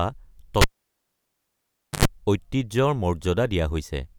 ঐতিহ্যৰ মৰ্যাদা দিয়া হৈছে।